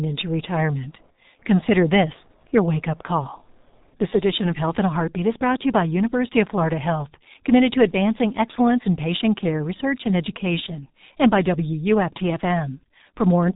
into retirement. Consider this your wake up call. This edition of Health in a Heartbeat is brought to you by University of Florida Health, committed to advancing excellence in patient care, research, and education, and by WUFTFM. For more